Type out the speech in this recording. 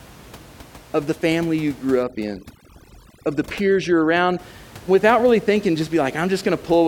of the family you grew up in, of the peers you're around, without really thinking, just be like, I'm just going to pull